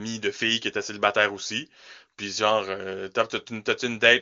amis de filles qui étaient célibataires aussi. Puis, genre, euh, t'as-tu une date?